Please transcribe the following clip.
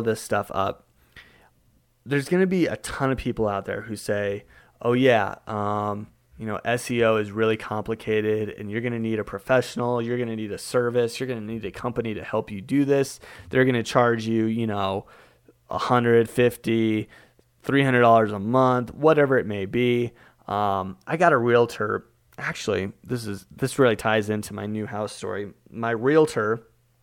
of this stuff up, there's going to be a ton of people out there who say, oh, yeah, um, you know, SEO is really complicated and you're going to need a professional, you're going to need a service, you're going to need a company to help you do this. They're going to charge you, you know, 150 $300 a month, whatever it may be. Um, I got a realtor actually, this is this really ties into my new house story. My realtor,